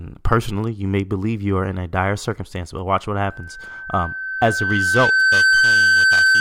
personally you may believe you are in a dire circumstance, but watch what happens um, as a result of praying without